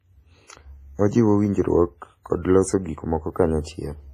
Ojiwo winjruok kod loso gik moko kanyachiel.